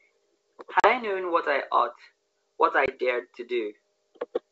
Had I known what I ought, what I dared to do!